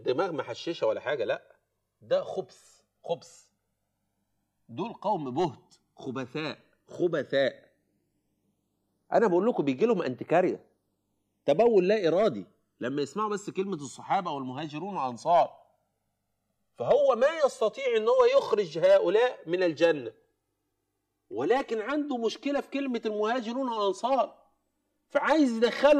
الدماغ محششه ولا حاجه لا ده خبث خبث دول قوم بهت خبثاء خبثاء انا بقول لكم بيجي لهم انتكاريه تبول لا ارادي لما يسمعوا بس كلمه الصحابه والمهاجرون والانصار فهو ما يستطيع ان هو يخرج هؤلاء من الجنه ولكن عنده مشكله في كلمه المهاجرون والانصار فعايز يدخلهم